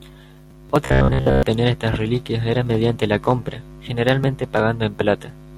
Otra manera de obtener estas reliquias era mediante la compra, generalmente pagando en plata.